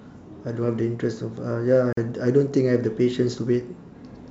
I don't have the interest of uh ya I I don't think I have the patience to wait